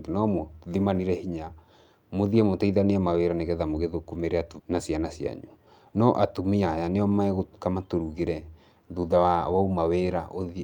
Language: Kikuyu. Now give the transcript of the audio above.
ũngĩ no mũthimanire hinya. Mũthiĩ mũteithanie mawĩra nĩgetha mũgĩthũkũmĩre atumia na ciana cianyu. No atumia aya, nĩo megũũka matũrugĩre thutha wa wauma wĩra, ũthi